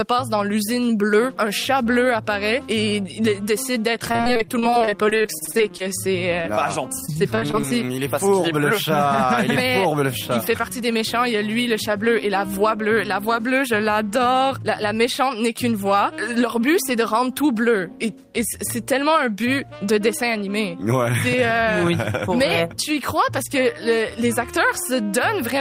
passe dans l'usine bleue. Un chat bleu apparaît et il décide d'être ami avec tout le monde, mais Pollux sait que c'est. Euh, pas gentil. C'est pas gentil. Hmm, il est pas le chat. Il est le chat. Il fait partie des méchants. Il y a lui, le chat bleu et la voix bleue. La voix bleue, je l'adore. La, méchante n'est qu'une voix. Leur but, c'est de rendre tout bleu. et c'est tellement un but de dessin animé. Ouais. Euh, mais tu y crois parce que les acteurs se donnent vraiment,